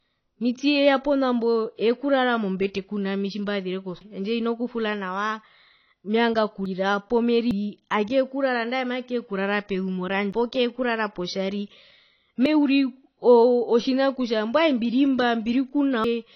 mitsi eeya ponambo eekurara mombete kunaami tjimbazire koskole handje hina kufula nawa meyanga okurira poo meriri akekurara andae makekurara pezumo randje poo kekurara potjari mehee uriri o otjina kutja mbwae mbiri mba mbiri kunaove